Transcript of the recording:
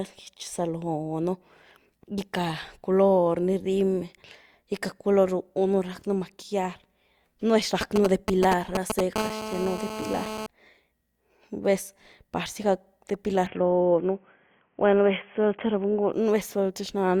gytx-bzalonu, gica color ni, rímel, gica’ color ru’h nu, racnu maquillar, nu’ vez racnu depilar ra cejas xten nu depilar, nu’ vez parzy gac depilar loonu, gula’ nu’ vez val za ra buny ngulë, nu’ vez, val za xnana